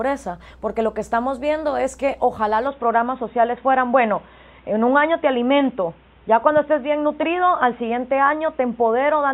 pobreza, porque lo que estamos viendo es que ojalá los programas sociales fueran, bueno, en un año te alimento, ya cuando estés bien nutrido, al siguiente año te empodero